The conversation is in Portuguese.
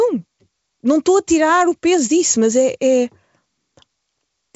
um. Não estou a tirar o peso disso, mas é, é